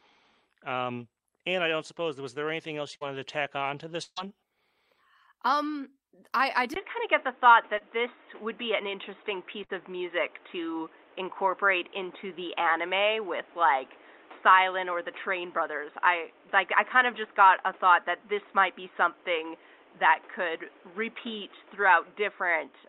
Um, and I don't suppose was there anything else you wanted to tack on to this one? Um, I, I did kind of get the thought that this would be an interesting piece of music to incorporate into the anime with like Silent or the Train Brothers. I like I kind of just got a thought that this might be something that could repeat throughout different